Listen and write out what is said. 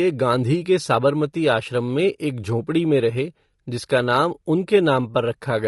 गाँधी के साबरमती आश्रम में एक झोपड़ी में रहे, जिसका नाम उनके नाम पर रखा